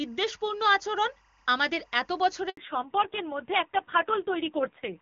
বিদ্বেষপূর্ণ আচরণ আমাদের এত বছরের সম্পর্কের মধ্যে একটা ফাটল তৈরি করছে।